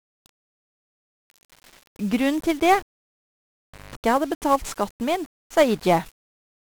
Grunnen til det ikke hadde betalt skatten min, sa Ijeh.